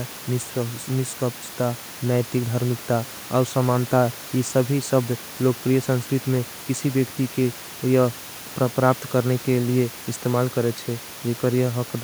निसकप्छता, नयतिक धर्मिकता, आउसमानता। इस सभी सब्द लोगप्रिय संस्रित में किसी वेक्ति के। प्रप्राप्त करने के लिए इस्तेमाल करेचे जेकर ये हकदार।